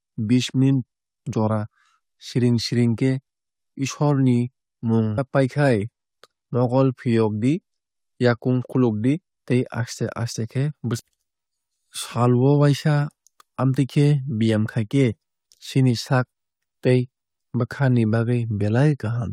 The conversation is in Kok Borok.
bish minute jora siring siring khe ishwar ni mung paikhai mokol fiyokdi yakung khulokdi tei aste khe bwchadi. Sal o waisa amtwui khe beyam khaikhe chini saak tei bwkha ni bagwui belai kaham.